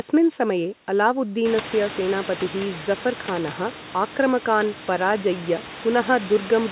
अस्मिन् समये, अलावुद्दीनस्य सेनापतिः ज़ऴर् खानः आक्रमकान् पराजय्य पुनः दुर्गं